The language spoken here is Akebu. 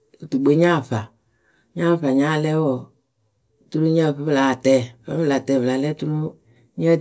tukpǝ we nya fa, nya fa nya lɛɛ wɔɔ turu nyǝ fɨ pɨ lah tɛɛ, vǝ́ pɨ la tɛɛ pɨ la lɛ oturu nyɨ nyǝ